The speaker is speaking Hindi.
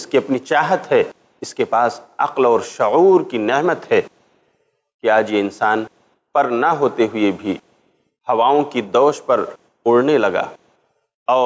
इसकी अपनी चाहत है इसके पास अक्ल और शूर की नहमत है कि आज ये इंसान पर ना होते हुए भी हवाओं की दोष पर उड़ने लगा